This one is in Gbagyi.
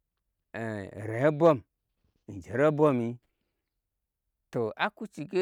e njere bo miyi to akwu chi ge